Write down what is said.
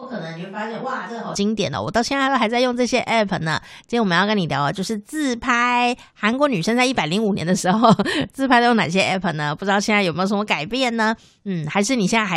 可能你会发现哇，这个好经典哦，我到现在都还在用这些 App 呢。今天我们要跟你聊就是自拍，韩国女生在一百零五年的时候 自拍都用哪些 App 呢？不知道现在有没有什么改变呢？嗯，还是你现在